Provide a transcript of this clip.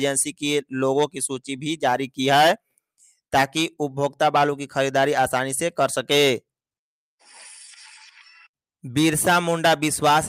agency के लोगों की सूची भी जारी की है ताकि उपभोक्ता बालू की खरीदारी आसानी से कर सके बिरसा मुंडा विश्वास